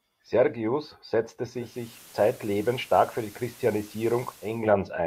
Sergius setzte sich zeitlebens stark für die Christianisierung Englands